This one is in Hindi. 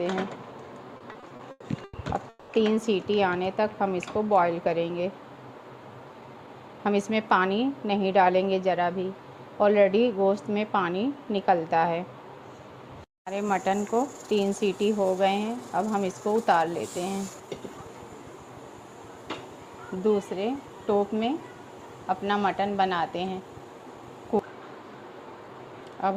हैं तीन सीटी आने तक हम इसको बॉईल करेंगे हम इसमें पानी नहीं डालेंगे ज़रा भी ऑलरेडी गोश्त में पानी निकलता है हमारे मटन को तीन सीटी हो गए हैं अब हम इसको उतार लेते हैं दूसरे टोप में अपना मटन बनाते हैं अब